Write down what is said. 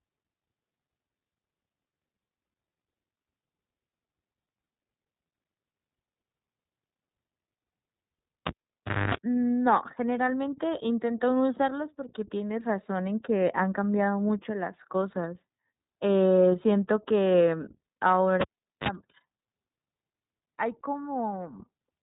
No, generalmente intento no usarlos porque tienes razón en que han cambiado mucho las cosas. Eh, siento que ahora hay como